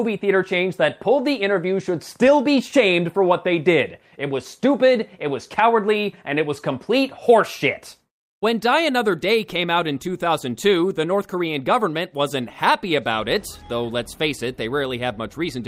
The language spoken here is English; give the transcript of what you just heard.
movie theater chains that pulled the interview should still be shamed for what they did. It was stupid, it was cowardly, and it was complete horseshit. When Die Another Day came out in 2002, the North Korean government wasn't happy about it, though let's face it, they rarely have much reason to